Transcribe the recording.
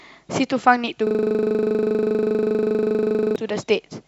Si Tu Feng need to to the States